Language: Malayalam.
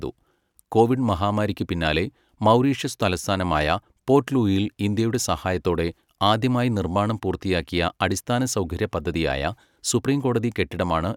കോവിഡ് മഹാമാരിക്കു പിന്നാലെ മൗറീഷ്യസ് തലസ്ഥാനമായ പോർട്ട്ലൂയിയിൽ ഇന്ത്യയുടെ സഹായത്തോടെ ആദ്യമായി നിർമ്മാണം പൂർത്തിയാക്കിയ അടിസ്ഥാനസൗകര്യ പദ്ധതിയായ സുപ്രീംകോടതി കെട്ടിടമാണ്